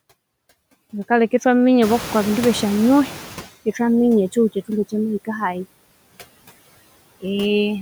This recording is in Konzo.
bukalheka ithwaminya obo okwa bindu byesyanyuhi ithwaminya ekihugho kyethu nga kyamahikahi